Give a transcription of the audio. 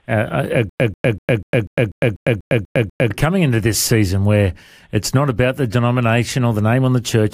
uh, uh, agree coming into this season where it's not about the denomination or the name on the church,